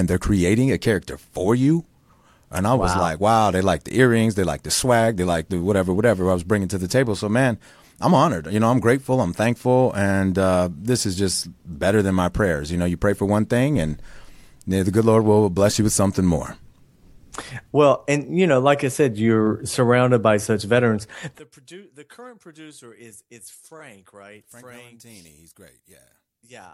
they're creating a character for you. And I was wow. like, wow, they like the earrings, they like the swag, they like the whatever, whatever I was bringing to the table. So, man, I'm honored. You know, I'm grateful, I'm thankful, and uh, this is just better than my prayers. You know, you pray for one thing and the good Lord will bless you with something more. Well, and you know, like I said, you're surrounded by such veterans. The produ- the current producer is it's Frank, right? Frank, Frank Valentini. He's great. Yeah. Yeah,